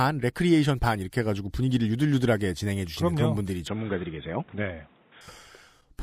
반, 레크리에이션 반 이렇게 해가지고 분위기를 유들유들하게 진행해 주시는 그런 분들이 전문가들이 계세요. 네.